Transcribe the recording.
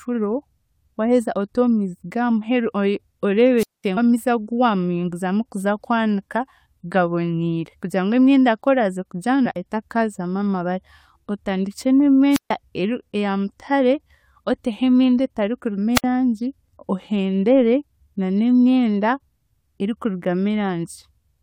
waaheza ote omu miizi g'aha muheru oi- oreebekye amiizi agu waamunyunguzamu kuza kwanika gaboniire, kugira ngu emyenda kworaaze kugyanura etakaazamu amabara. Otandikye n'emyenda eri eya mutare, oteho emyenda etarikurugamu erangi, ohendere na n'emyenda erikurugamu erangi.